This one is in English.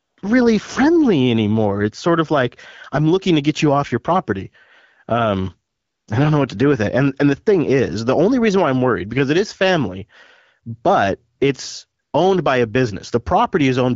really friendly anymore. It's sort of like I'm looking to get you off your property. Um I don't know what to do with it. And and the thing is, the only reason why I'm worried because it is family, but it's owned by a business. The property is owned